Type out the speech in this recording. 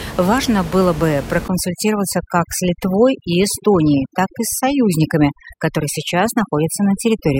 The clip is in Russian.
важно было бы проконсультироваться как с Литвой и Эстонией, так и с союзниками, которые сейчас находятся на территории